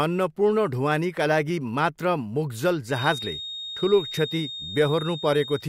अन्नपूर्ण ढुवानीका लागि मात्र मुग्जल जहाजले ठुलो क्षति व्यहोर्नु परेको